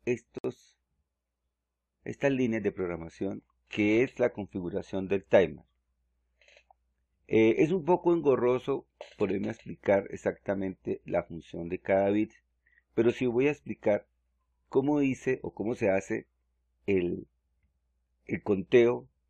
estos, estas líneas de programación que es la configuración del timer. Eh, es un poco engorroso a explicar exactamente la función de cada bit, pero sí voy a explicar cómo hice o cómo se hace el, el conteo